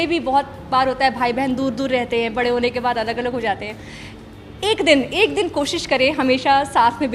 भी बहुत बार होता है भाई बहन दूर दूर रहते हैं बड़े होने के बाद अलग अलग हो जाते हैं एक दिन एक दिन कोशिश करें हमेशा साथ में